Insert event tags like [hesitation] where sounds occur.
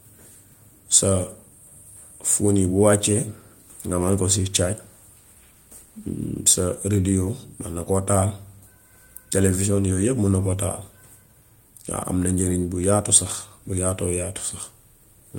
sa phone yi bu wàccee nga man ko ci charge, [hesitation] sa rëdiyoo man na koo tahaal, television yooy yépp man na koo tahaal waaw am na njëriñ bu yaatu sax bu yaatoo yaatu sax. [unintelligible]